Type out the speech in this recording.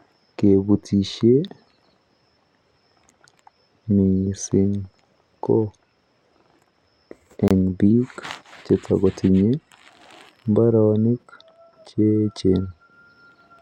keputishe mising' ko eng' piik chetikotinye imbarenik che echen